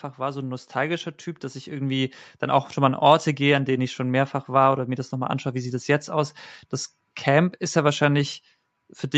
war, so ein nostalgischer Typ, dass ich irgendwie dann auch schon mal an Orte gehe, an denen ich schon mehrfach war oder mir das nochmal anschaue, wie sieht das jetzt aus. Das Camp ist ja wahrscheinlich für